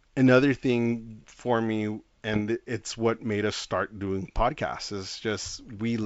another thing for me, and it's what made us start doing podcasts, is just we